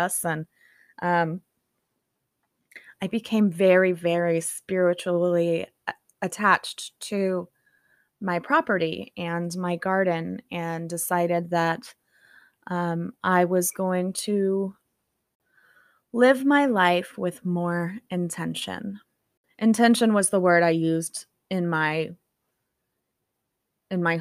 us. And um, I became very, very spiritually attached to my property and my garden and decided that um, I was going to live my life with more intention. Intention was the word I used in my in my